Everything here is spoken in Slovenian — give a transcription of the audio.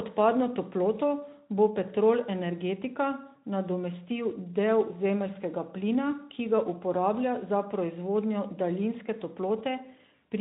odpadno toploto bo Petrol Energetika nadomestil del zemeljskega plina, ki ga uporablja za proizvodnjo daljinske toplote